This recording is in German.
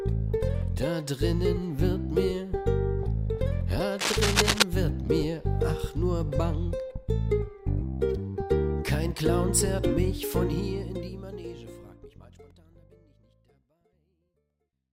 Da drinnen wird mir, da drinnen wird mir, ach nur bang. Clown zerrt mich von hier in die Manege. Frag mich mal spontan, da bin ich nicht dabei.